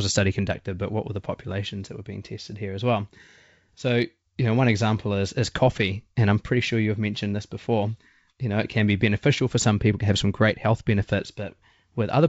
the study conducted, but what were the populations that were being tested here as well? So, you know, one example is is coffee, and I'm pretty sure you've mentioned this before. You know, it can be beneficial for some people, can have some great health benefits, but with other